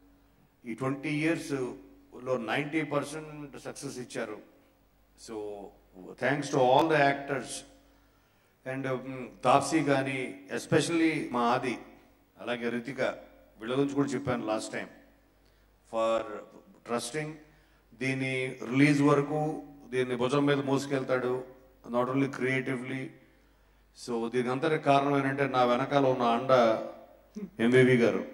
ఈ ట్వంటీ ఇయర్స్లో ninety percent success ఇచ్చారు so thanks to all the actors and Taapsee కానీ ఎస్పెషల్లీ మా ఆది అలాగే రితిక వీళ్ళ గురించి కూడా చెప్పాను లాస్ట్ టైం ఫార్ ట్రస్టింగ్ దీని రిలీజ్ వరకు దీన్ని భుజం మీద మోసుకెళ్తాడు నాట్ ఓన్లీ క్రియేటివ్లీ సో దీనికి అంతటి కారణం ఏంటంటే నా వెనకాల ఉన్న అండ ఎంవివి గారు